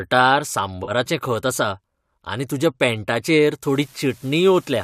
शर्टार सांबराचें खत आसा आनी तुज्या पॅण्टाचेर थोडी चटणीय ओंतल्या.